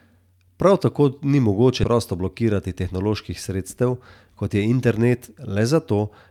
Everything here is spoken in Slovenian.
Prav tako ni mogoče preprosto blokirati tehnoloških sredstev, kot je internet, le zato,